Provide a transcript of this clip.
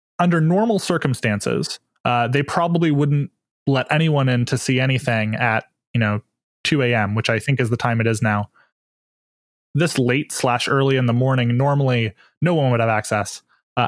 under normal circumstances, uh, they probably wouldn't let anyone in to see anything at, you know, 2 a.m., which I think is the time it is now. This late slash early in the morning, normally no one would have access. Uh,